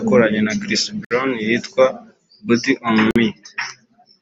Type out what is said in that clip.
yakoranye na Chris Brown yitwa “Body On Me”